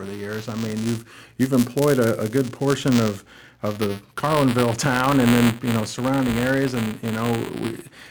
the years. I mean, you've you've employed a, a good portion of of the Carlinville town and then you know surrounding areas, and you know we